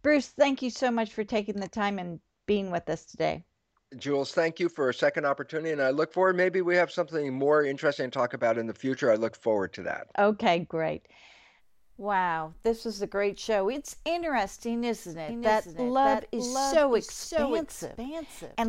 Bruce, thank you so much for taking the time and being with us today. Jules, thank you for a second opportunity. And I look forward, maybe we have something more interesting to talk about in the future. I look forward to that. Okay, great. Wow, this was a great show. It's interesting, isn't it? That love is so expansive